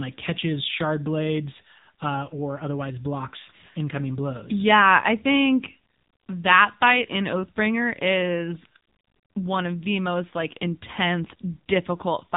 like catches shard blades uh, or otherwise blocks incoming blows. Yeah, I think that fight in Oathbringer is one of the most like intense, difficult